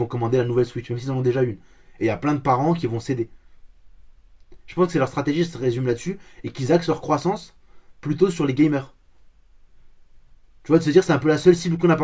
vont commander la nouvelle Switch, même s'ils en ont déjà une. Et il y a plein de parents qui vont céder. Je pense que c'est leur stratégie se résume là-dessus et qu'ils axent leur croissance plutôt sur les gamers. Tu vois, de se dire, c'est un peu la seule cible qu'on n'a pas